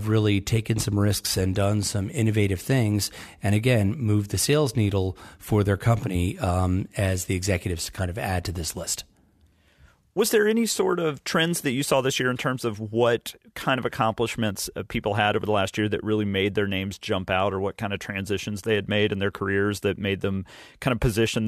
really taken some risks and done some innovative things, and again, moved the sales needle for their company um, as the executives kind of add to this list. Was there any sort of trends that you saw this year in terms of what kind of accomplishments uh, people had over the last year that really made their names jump out, or what kind of transitions they had made in their careers that made them kind of position